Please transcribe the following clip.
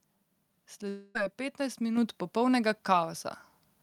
Sledilo je petnajst minut popolnega kaosa.